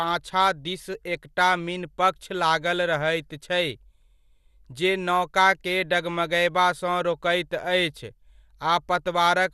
पाछाँ दिस एकटा मीनपक्ष लागल रहैत छै जे नौकाकेँ डगमगयबासँ रोकैत अछि आ पतवारक